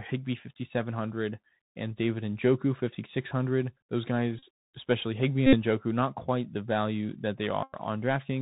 Higbee, 5,700, and David Njoku 5,600. Those guys, especially Higbee and Njoku, not quite the value that they are on DraftKings,